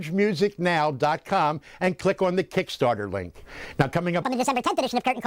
angemusicnow.com and click on the Kickstarter link. Now, coming up on the December 10th edition of Curtain